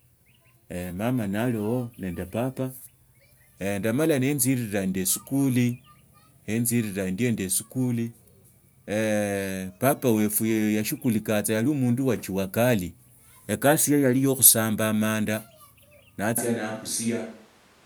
mama naliha nende esikuli papa ndamala ninzirira nende esikuli nenziriraa endio nende esikuli papa yerwe yashughulika tsa yali omundu wajua kali ekasu yiye yali yakhusamba amanda natsia naakusiab